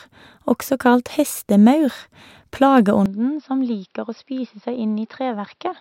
også kalt hestemaur, plageånden som liker å spise seg inn i treverket?